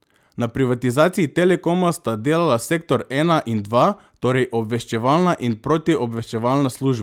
Na privatizaciji Telekoma sta delala sektor ena in dva, torej obveščevalna in protiobveščevalna služba.